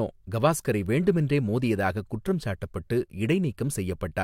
கவாஸ்கரை வேண்டுமென்றே மோதியதாகக் குற்றம் சாட்டப்பட்டு இடைநீக்கம் செய்யப்பட்டார்.